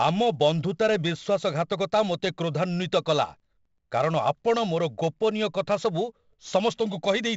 ଆମ ବନ୍ଧୁତାରେ ବିଶ୍ୱାସଘାତକତା ମୋତେ କ୍ରୋଧାନ୍ୱିତ କଲା, କାରଣ ଆପଣ ମୋର ଗୋପନୀୟ କଥାସବୁ ସମସ୍ତଙ୍କୁ କହିଦେଇଥିଲେ।